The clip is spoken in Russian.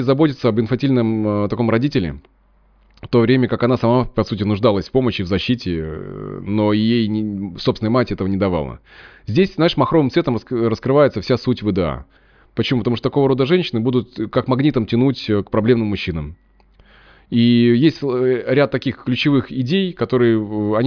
заботиться об инфатильном э, таком родителе – в то время как она сама, по сути, нуждалась в помощи, в защите, э, но ей, не, собственная мать, этого не давала. Здесь, знаешь, махровым цветом раскрывается вся суть ВДА. Почему? Потому что такого рода женщины будут э, как магнитом тянуть э, к проблемным мужчинам. И есть ряд таких ключевых идей, которые они